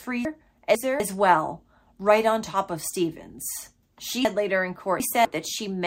freezer as well, right on top of Stephen's. She said later in court that she meant